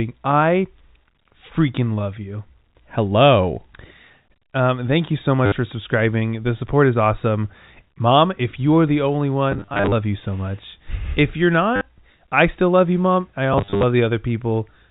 I freaking love you. Hello. Um, thank you so much for subscribing. The support is awesome. Mom, if you're the only one, I love you so much. If you're not, I still love you, Mom. I also love the other people